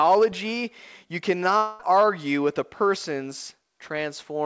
theology, you cannot argue with a person's transformed